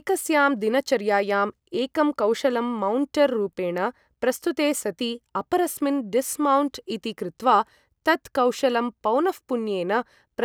एकस्यां दिनचर्यायाम् एकं कौशलं मौण्टर् रूपेण प्रस्तुते सति अपरस्मिन् डिस्मौण्ट् इति कृत्वा तत् कौशलं पौनःपुन्येन